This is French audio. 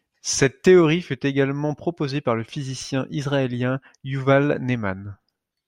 Cette théorie fut également proposée par le physicien israélien Yuval Ne'eman.